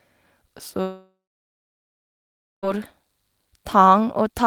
Så får tang og